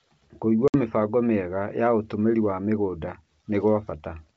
Kũiga mĩbango mĩega ya ũtũmĩri wa mĩgũnda nĩ gwa bata